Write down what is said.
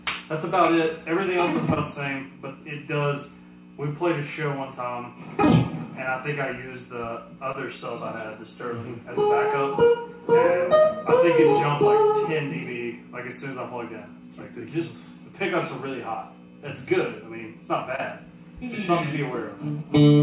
That's about it. Everything else is about the same, but it does. We played a show one time and I think I used the other sub I had, the Sterling, mhm. as a backup, and I think it jumped like 10 dB, like as soon as I plugged in. Like just the pickups are really hot. That's good. I mean, it's not bad. It's just mhm. something to be aware of.